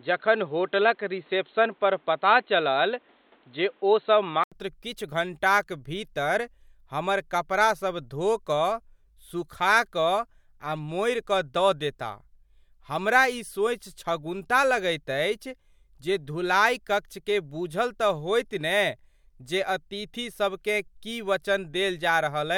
जखन होटलक रिसेप्शनपर पता चलल जे ओ सब मात्र किछु घण्टाक भीतर हमर कपड़ासभ धो कऽ, सुखा कऽ आ मोड़ि कऽ दऽ देता। हमरा ई सोचि छगुन्ता लगैत अछि जे धुलाइ कक्षकेँ बूझल तँ होयत ने जे अतिथिसभ केँ की वचन देल जा रहल